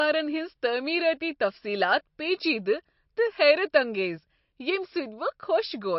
ہنٛز تٲمیرٲتی تفصیلات پیچیدٕ تہٕ حیرت انگیز، ییٚمہ سۭتۍ بہٕ خوش گوس